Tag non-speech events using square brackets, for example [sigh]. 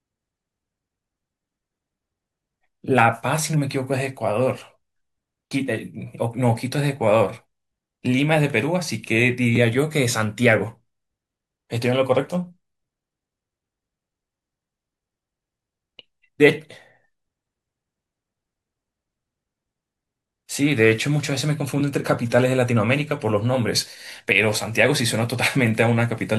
La Paz, si no me equivoco, es de Ecuador. Quito, no, Quito es de Ecuador. Lima es de Perú, así que diría yo que es Santiago. ¿Estoy en lo correcto? De, sí, de hecho, muchas veces me confundo entre capitales de Latinoamérica por los nombres, pero Santiago sí suena [laughs] totalmente a una capital